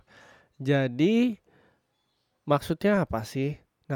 Jadi maksudnya apa sih? Nah,